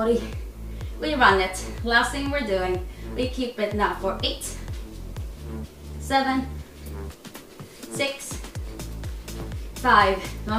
body, we run it. Last thing we're doing, we keep it now for eight, seven, six, five. Don't